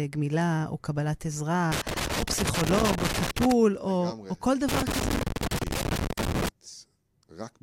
גמילה, או קבלת עזרה, או פסיכולוג, או טיפול, או, או כל דבר כזה. היא רק, באמת, רק